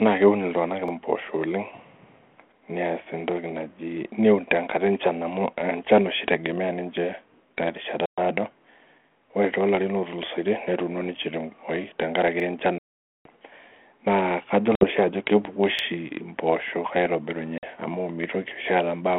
naa keun iltung'anak impoosho oleng nias entoki naji neun tenkata enchan amu enchan oshi itegemea ninche terishata naado ore tolarin lotulusoitie netuuno ninche tenkumoi tenkaraki enchan naa kadol ajo kepuku oshi impooshok aitobirunye amu mitoki oshi aata imbaa